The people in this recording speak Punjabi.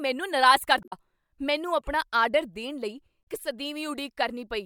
ਮੈਨੂੰ ਨਾਰਾਜ਼ ਕਰ ਮੈਨੂੰ ਆਪਣਾ ਆਰਡਰ ਦੇਣ ਲਈ ਇੱਕ ਸਦੀਵੀ ਉਡੀਕ ਕਰਨੀ ਪਈ!